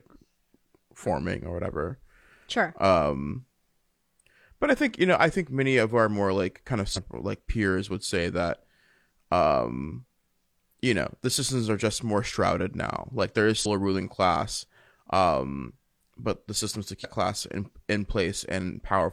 forming or whatever. Sure. Um but I think, you know, I think many of our more like kind of contemporary like peers would say that um you know, the systems are just more shrouded now. Like there is a ruling class. Um but the systems to class in, in place and